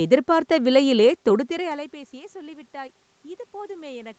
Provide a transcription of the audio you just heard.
எதிர்பார்த்த விலையிலே, தொடுதிரை அலைபேசியே சொல்லிவிட்டாய்.. இது போதுமே